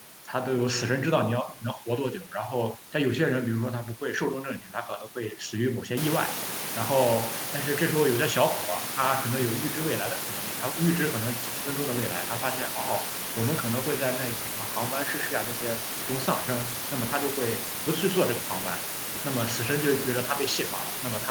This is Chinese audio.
他都有死神知道你要能活多久。然后，但有些人，比如说他不会寿终正寝，他可能会死于某些意外。然后，但是这时候有些小伙，他可能有预知未来的能力，他预知可能几十分钟的未来，他发现哦，我们可能会在那个什么航班失事啊这些中丧生，那么他就会不去坐这个航班。那么死神就觉得他被戏耍了，那么他